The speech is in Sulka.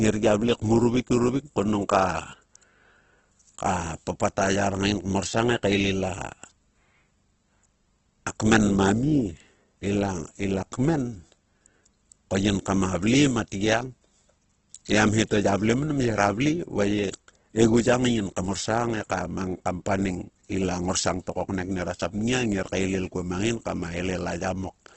Nger gia vle kumruvik uruvik ko nong ka-ka-papat ayar ngang ngang kmorsong he kael ila-kmen mamie ila-ila kmen ko yin kama-vle matrgiang he a mheto ya yle mnam. yhe ra vle va yeguyang in kam orsang he ka mang kam panena ila ngorsong to koknai nera sap nngia kaelel kuo mang in kama- elel a yamok.